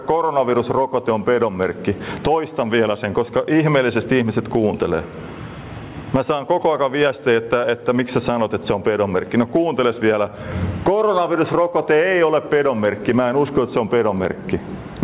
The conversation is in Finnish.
koronavirusrokote on pedonmerkki. Toistan vielä sen, koska ihmeellisesti ihmiset kuuntelee. Mä saan koko ajan viestiä, että, että miksi sä sanot, että se on pedonmerkki. No kuunteles vielä. Koronavirusrokote ei ole pedonmerkki. Mä en usko, että se on pedonmerkki.